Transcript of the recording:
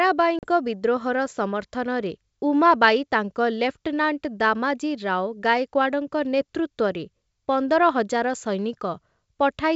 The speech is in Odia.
ତାରାବାଈଙ୍କ ବିଦ୍ରୋହର ସମର୍ଥନରେ ଉମାବାଈ ତାଙ୍କ ଲେଫ୍ଟନାଣ୍ଟ ଦାମାଜୀ ରାଓ ଗାଏକ୍ୱାଡଙ୍କ ନେତୃତ୍ୱରେ ପନ୍ଦର ହଜାର ସୈନିକ ପଠାଇଥିଲେ